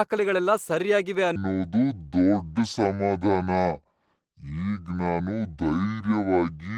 ದಾಖಲೆಗಳೆಲ್ಲ ಸರ್ಯಾಗಿವೆ ಅನ್ನೋದು ದೊಡ್ಡ್ ಸಮಾಧಾನ. ಈಗ್ ನಾನು ಧೈರ್ಯವಾಗಿ